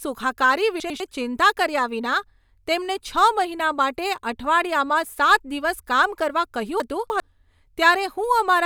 સુખાકારી વિશે ચિંતા કર્યા વિના તેમને છ મહિના માટે અઠવાડિયામાં સાત દિવસ કામ કરવા કહ્યું હતું, ત્યારે હું અમારા